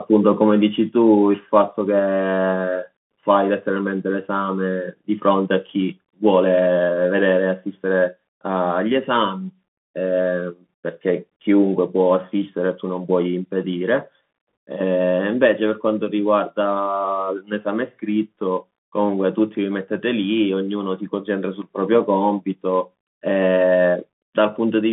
appunto come dici tu, il fatto che fai letteralmente l'esame di fronte a chi vuole vedere e assistere agli esami, eh, perché chiunque può assistere, tu non puoi impedire. Eh, invece per quanto riguarda l'esame scritto, comunque tutti vi mettete lì, ognuno si concentra sul proprio compito. eh, dal punto di